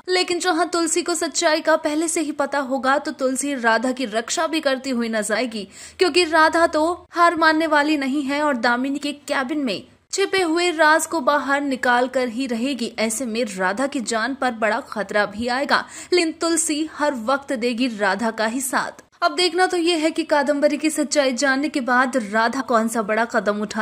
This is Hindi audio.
लेकिन जहाँ तुलसी को सच्चाई का पहले से ही पता होगा तो तुलसी राधा की रक्षा भी करती हुई नजर आएगी क्योंकि राधा तो हार मानने वाली नहीं है और दामिनी के कैबिन में छिपे हुए राज को बाहर निकाल कर ही रहेगी ऐसे में राधा की जान पर बड़ा खतरा भी आएगा लेकिन तुलसी हर वक्त देगी राधा का ही साथ अब देखना तो ये है कि कादम्बरी की सच्चाई जानने के बाद राधा कौन सा बड़ा कदम उठाती